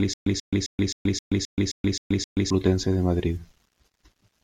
Complutense de Madrid.